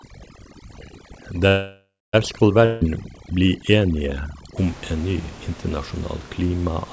Der skal verden bli enige om en ny internasjonal klimaavtale